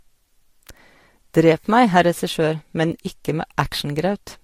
Drep meg, herr regissør, men ikke med actiongraut.